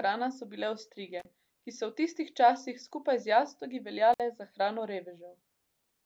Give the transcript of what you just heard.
hrana so bile ostrige, ki so v tistih časih, skupaj z jastogi, veljale za hrano revežev.